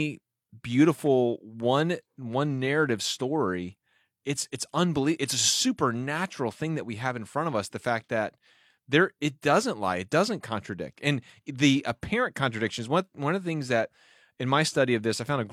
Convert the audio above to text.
beautiful one one narrative story it's it's unbelievable it's a supernatural thing that we have in front of us the fact that there it doesn't lie it doesn't contradict and the apparent contradictions one one of the things that in my study of this, I found a